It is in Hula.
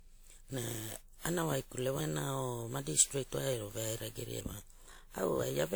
ne ana waikule wai ana madistret or geriai wa au ai o